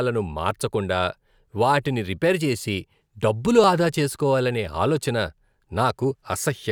మార్చకుండా, వాటిని రిపేర్ చేసి డబ్బులు ఆదా చేస్కోవాలనే ఆలోచన నాకు అసహ్యంగా